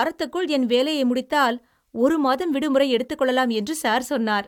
வாரத்துக்குள் என் வேலையை முடித்தால் ஒரு மாதம் விடுமுறை எடுத்துக் கொள்ளலாம் என்று சார் சொன்னார்!